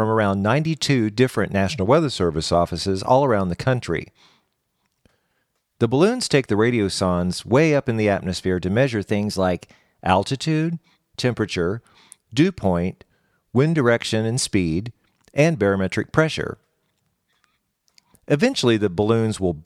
around 92 different National Weather Service offices all around the country. The balloons take the radiosondes way up in the atmosphere to measure things like altitude, temperature, dew point, wind direction and speed, and barometric pressure. Eventually, the balloons will